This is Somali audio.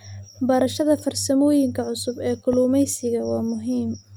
Barashada farsamooyinka cusub ee kalluumeysiga waa muhiim.